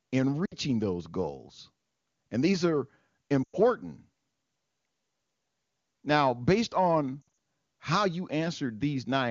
in reaching those goals? And these are important. Now, based on how you answered these nine